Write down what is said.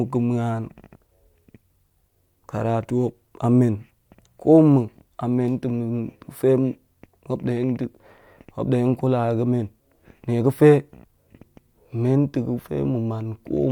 muk ga̱ muan karatu ammen ta̱ ma̱ ga̱ pe muel den nkulai ga̱mmen, mega̱fe men ta̱ ga̱fe ma̱ man komma̱,